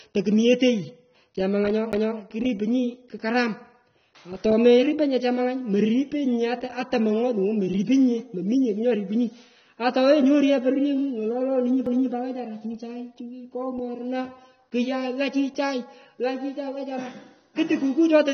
takumi yeteyi chemanga nyo kotokuripnyi kukaram atomeriponyi chemangany meripenyi nye ata ata mongot tongu moripunyinye mominye kugh nyorpuny atowenyi nyoru yr pororyengu ngolononunyi pat wechara chichay chu kikogh morurana chichay gha chichay wechara, kutukutu